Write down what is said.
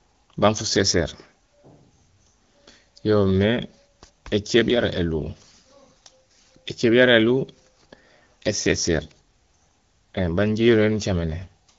baan fu séséér yoomé écééb yara éluuw. Écééb yara éluuw éséséér éém baan injé yo nirégé nicaméné,